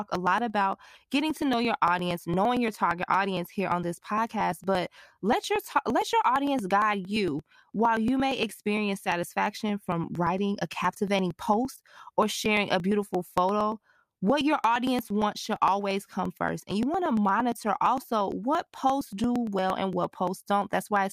a lot about getting to know your audience, knowing your target audience here on this podcast, but let your ta- let your audience guide you. While you may experience satisfaction from writing a captivating post or sharing a beautiful photo, what your audience wants should always come first. And you want to monitor also what posts do well and what posts don't. That's why it's